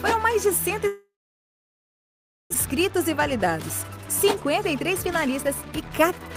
foram mais de 150 inscritos e validados, 53 finalistas e 14